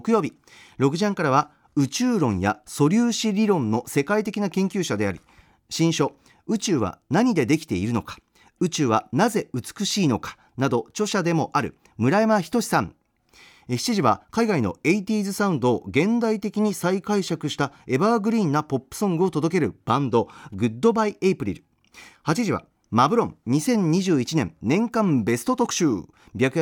曜日6時半からは宇宙論や素粒子理論の世界的な研究者であり新書「宇宙は何でできているのか宇宙はなぜ美しいのか」など著者でもある村山仁さん7時は海外の 80s サウンドを現代的に再解釈したエバーグリーンなポップソングを届けるバンドグッドバイエイプリル8時はマブロン2021年年間ベスト特集白